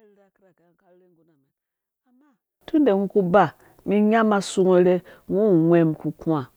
arherha kirha kɛ nga ka rherhe nggu rhanga amma tundo ngɔ kuba mi nyaasu ngɔ irhee ngɔ wu ngohɛmum ku kua